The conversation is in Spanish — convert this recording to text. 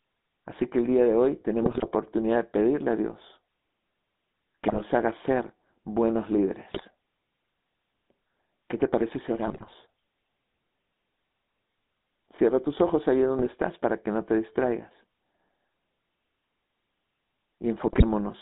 Así que el día de hoy tenemos la oportunidad de pedirle a Dios que nos haga ser buenos líderes. ¿Qué te parece si oramos? Cierra tus ojos ahí donde estás para que no te distraigas y enfoquémonos